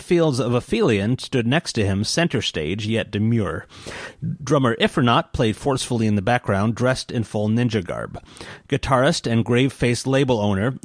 Fields of Aphelion stood next to him, center stage, yet demure. Drummer Iffernaut played forcefully in the background, dressed in full ninja garb. Guitarist and grave-faced label owner